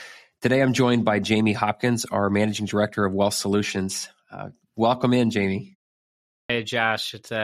Today I'm joined by Jamie Hopkins, our Managing Director of Wealth Solutions. Uh, welcome in, Jamie. Hey Josh, it's uh,